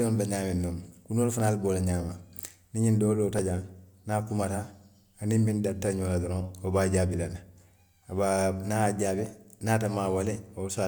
be ñaamiŋ nuŋ kunoolu fanaa be wo le ñaama, niŋ ñiŋ doo loota jaŋ niŋ a kumata, aniŋ miŋ dalita ñoŋ na doroŋ; wo be a jaabi la le a be a niŋ a ye a jaabi, niŋ ate maŋ a waliŋ, wo se